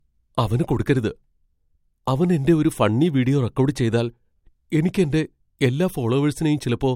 അവന് കൊടുക്കരുത്. അവൻ എന്റെ ഒരു ഫണ്ണി വീഡിയോ റെക്കോഡ് ചെയ്താൽ, എനിക്ക് എന്റെ എല്ലാ ഫോളോവേഴ്സിനെയും ചിലപ്പോ